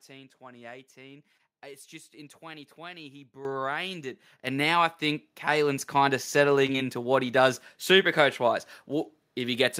2018, it's just in 2020 he brained it, and now I think Kalyn's kind of settling into what he does super coach wise. Well, if he gets a